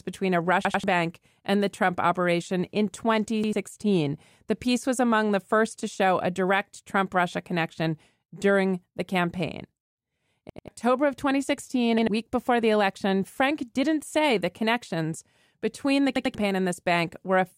between a Russian bank and the Trump operation in 2016. The piece was among the first to show a direct Trump Russia connection during the campaign. In October of 2016, a week before the election, Frank didn't say the connections between the campaign and this bank were a